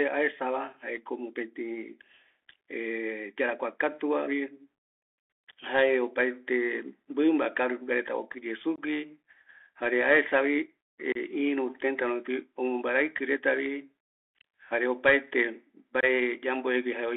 aesa va, jaeko mopetɨ, ee yarakuakatuva vi, jae, opaete mɨmba kaa rupigua reta okɨye sugui, jare aesavi ïru tëtärupi ombo mbaraɨkɨ reta vi, jare opaete mbae yamboegue